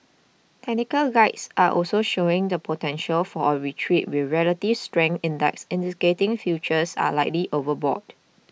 technical guides are also showing the potential for a retreat with relative strength index indicating futures are likely overbought